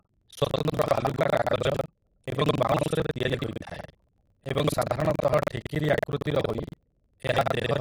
ସ୍ୱତନ୍ତ୍ର ହାଲୁକା କାଗଜ ଏବଂ ବାଉଁଶରେ ତିଆରି ହୋଇଥାଏ, ଏବଂ ସାଧାରଣତଃ ଠିକିରି ଆକୃତିର ହୋଇ ଏହା ଦେହରେ